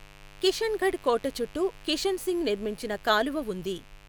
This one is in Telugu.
కిషన్గఢ్ కోట చుట్టూ కిషన్సింగ్ నిర్మించిన కాలువ ఉంది.